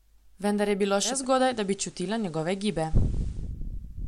Vendar je bilo še prezgodaj, da bi čutila njegove gibe.